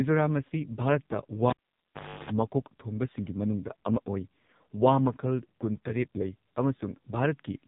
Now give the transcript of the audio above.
ꯃꯤꯖꯣꯔꯥꯝ ꯑꯁꯤ ꯚꯥꯔꯠꯇ ꯋꯥ ꯃꯀꯣꯛ ꯊꯣꯡꯕꯁꯤꯡꯒꯤ ꯃꯅꯨꯡꯗ ꯑꯃ ꯑꯣꯏ, ꯋꯥ ꯃꯈꯜ ꯀꯨꯟ ꯇꯔꯦꯠ ꯂꯩ, ꯑꯃꯁꯨꯡ ꯚꯥꯔꯠꯀꯤ